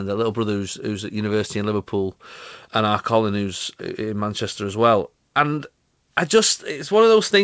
a little brother who's, who's at university in Liverpool, and our Colin who's in Manchester as well. And I just, it's one of those things